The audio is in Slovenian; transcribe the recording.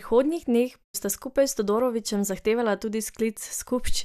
prihodnjih dneh bosta skupaj s Todorovićem zahtevala tudi sklic skupščine.